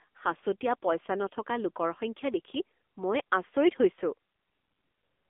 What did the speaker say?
সাঁচতীয়া পইচা নথকা লোকৰ সংখ্যা দেখি মই আচৰিত হৈছো।